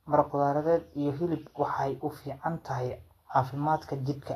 Maraq khudradeed iyo hilib waxay u fiican tahay caafimaadka jidhka.